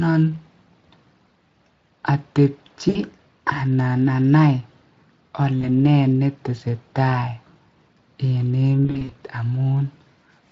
atepchi anan anaai ole nee netesetai en emet amuun